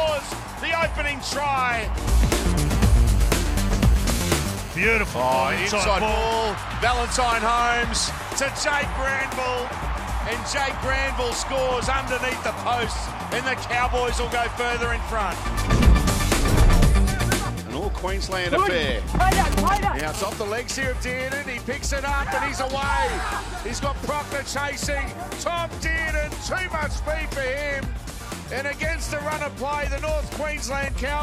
the opening try. Beautiful. Oh, inside, inside ball. ball. Valentine Holmes to Jake Granville. And Jake Granville scores underneath the post. And the Cowboys will go further in front. An all Queensland affair off the legs here of Dearden. He picks it up and he's away. He's got Proctor chasing. Tom Dearden, too much speed for him. And against the run of play, the North Queensland